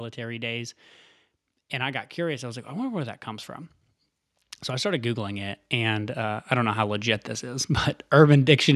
military days and I got curious. I was like, I wonder where that comes from. So I started Googling it, and uh, I don't know how legit this is, but Urban